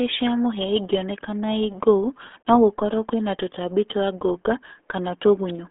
cia mũhĩa ingĩonekana inguũ nogũkorwo kwina tũtambi twa ngũnga kana tũgunyũ